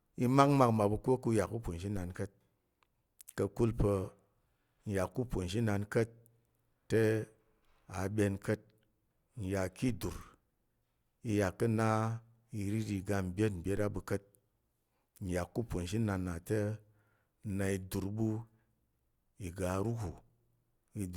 i makmak mmaɓu ko ku ya ku uponzhinan ka̱t. Ka̱kul pa̱ nyà ku uponzhinan ka̱t te a ɓyen ka̱t. Nyà ki idur i yà ka̱ nna iriri iga mbyet byet a ɓu ka̱t, nyà ku uponzhinan na te, nna idur ɓu iga ruhu. Idur